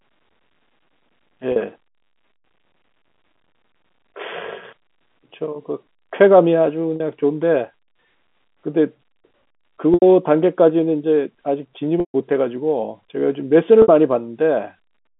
예, 그렇죠. 그 쾌감이 아주 그냥 좋은데 근데 그거 단계까지는 이제 아직 진입을 못 해가지고 제가 요즘 레슨을 많이 받는데